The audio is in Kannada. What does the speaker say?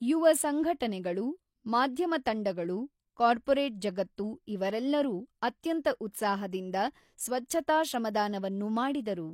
ಯುವ ಸಂಘಟನೆಗಳು, ಮಾಧ್ಯಮ ತಂಡಗಳು, ಕಾರ್ಪೊರೇಟ್ ಜಗತ್ತು ಇವರೆಲ್ಲರೂ ಅತ್ಯಂತ ಉತ್ಸಾಹದಿಂದ ಸ್ವಚ್ಛತಾ ಶ್ರಮದಾನವನ್ನು ಮಾಡಿದರು.